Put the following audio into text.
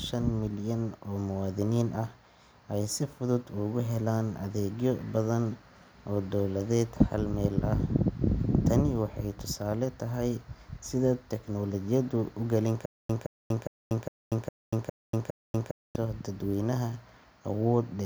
shan milyan oo muwaadiniin ah ay si fudud ugu helaan adeegyo badan oo dowladeed hal meel ah. Tani waxay tusaale u tahay sida tiknoolajiyaddu ugaalin siiso dadweynaha awood